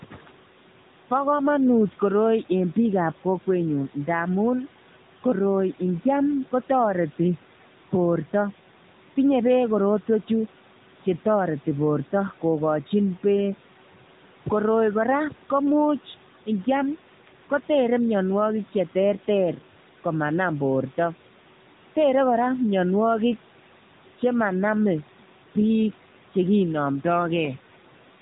Bo komonut koroi en bikab kokwenyun, ndamun koroi ingiam kotoretii bortoo. Tinye beek korotwechu che toretii bortoo, kokochin beek. Koroi kora komuch ingiam kotere mionwogik che terter komanam bortoo. Tere kora mionwogiik chemonome biik chekinomdogei